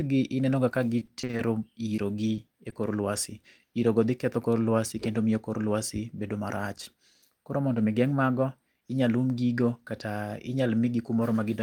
Thothgi ineno ga ka gitero iro gi ekor luasi . Irogo dhiketho kor luasi kendo miyo kor luasi bedo marach. Koro mondo mi geng' mago, inya lum gigo kata inyal migi kumoro ma gidonjo